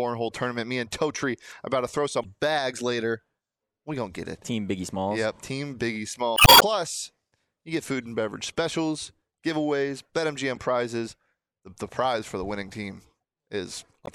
cornhole tournament. Me and Totri about to throw some bags later. We gonna get it. Team Biggie Smalls. Yep, Team Biggie Smalls. Plus, you get food and beverage specials, giveaways, BetMGM prizes. The, the prize for the winning team is